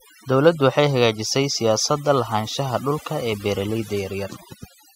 Dawladdu waxay hagaajisay siyaasadda lahaanshaha dhulka ee beeralayda yaryar.